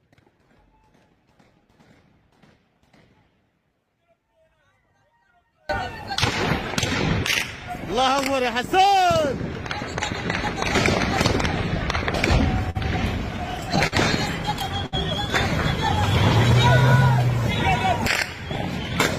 الله اكبر يا حسان